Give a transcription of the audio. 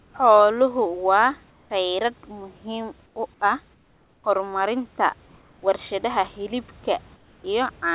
Xooluhu waa kheyraad muhiim u ah horumarinta warshadaha hilibka iyo